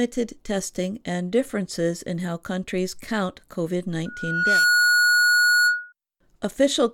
limited testing and differences in how countries count COVID 19 deaths. Official